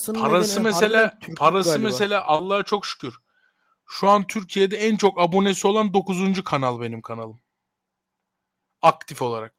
parası mesela parası galiba. mesela Allah'a çok şükür. Şu an Türkiye'de en çok abonesi olan 9. kanal benim kanalım. Aktif olarak